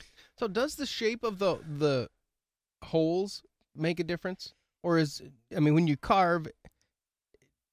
so does the shape of the the holes make a difference, or is I mean, when you carve,